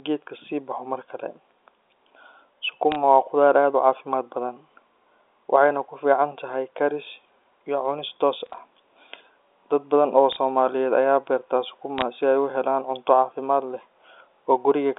geedka sii baxo mar kale. Sukuma waa khudaar aad u caafimaad badan, waxayna ku fiican tahay karis iyo cunis toos ah. Dad badan oo Soomaaliyeed ayaa beerta sukuma si ay u helaan cunto caafimaad leh oo guriga